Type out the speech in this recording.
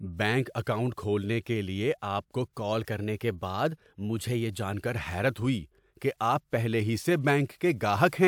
bank account کھولنے کے لیے آپ کو کال کرنے کے بعد مجھے یہ جان کر حیرت ہوئی کہ آپ پہلے ہی سے بینک کے گاہک